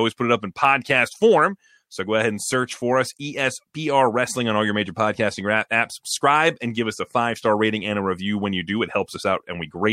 always put it up in podcast form so go ahead and search for us, ESPR Wrestling, on all your major podcasting apps. Subscribe and give us a five star rating and a review when you do. It helps us out, and we greatly